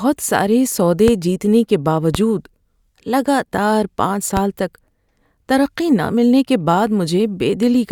بہت سارے سودے جیتنے کے باوجود لگاتار پانچ سال تک ترقی نہ ملنے کے بعد مجھے بے دلی